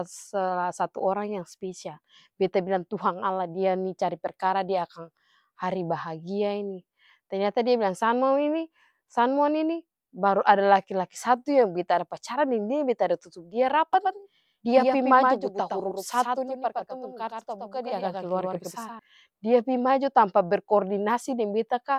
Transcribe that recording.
sa-salah satu orang yang spesial beta bilang tuhang allah dia nih cari perkara diakang hari bahagia ini, ternyata dia bilang samwan ini samwan ini baru ada laki-laki satu yang beta ada pacaran deng dia beta ada tutup dia rapat nih dia pi majo buta hurup satu nih par katong pung kartu tabuka diakang keluarga besar, dia pi majo tanpa berkordinasi deng beta ka,